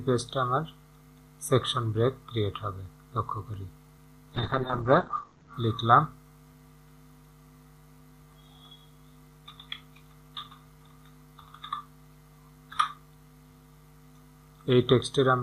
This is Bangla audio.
পেজটা আমার সেকশন ব্রেক ক্রিয়েট হবে লক্ষ্য করি এখানে আমরা লিখলাম এই টেক্সটের